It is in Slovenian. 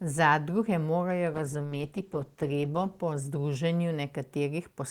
Zadruge morajo razumeti potrebo po združevanju nekaterih